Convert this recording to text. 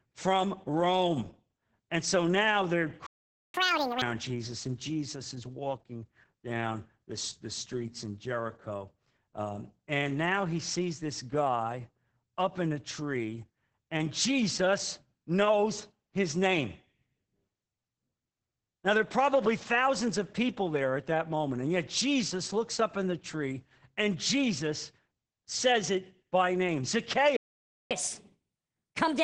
from Rome. And so now they're crowding around Jesus, and Jesus is walking down the, the streets in Jericho. Um, and now he sees this guy up in a tree, and Jesus knows his name. Now, there are probably thousands of people there at that moment, and yet Jesus looks up in the tree and Jesus says it by name Zacchaeus, come